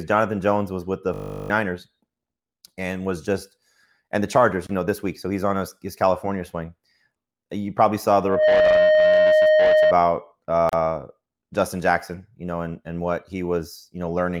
Jonathan Jones was with the 49ers and was just and the Chargers, you know, this week. So he's on his, his California swing. You probably saw the report on on NBC Sports about uh, Justin Jackson, you know, and and what he was, you know, learning